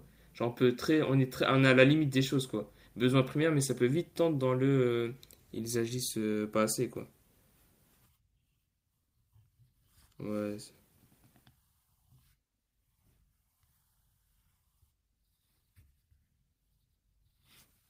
Genre, on peut très, on est très, on est à la limite des choses, quoi. Besoin primaire, mais ça peut vite tendre dans le. euh, ils agissent euh, pas assez, quoi. Ouais, c'est-